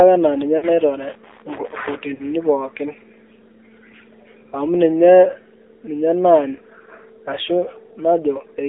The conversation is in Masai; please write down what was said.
enaa ninye naitore inkotinini pookin. Amu ninye naany ashu najo